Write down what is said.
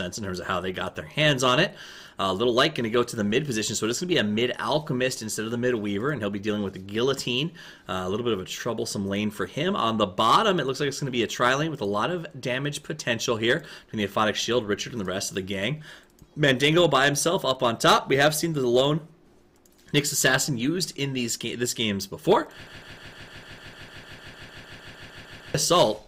sense in terms of how they got their hands on it. A uh, little light going to go to the mid position, so it's going to be a mid alchemist instead of the mid weaver, and he'll be dealing with the guillotine. Uh, a little bit of a troublesome lane for him. On the bottom, it looks like it's going to be a tri lane with a lot of damage potential here between the aphotic shield, Richard, and the rest of the gang. Mandingo by himself up on top. We have seen the lone Nyx Assassin used in these ga this games before. assault.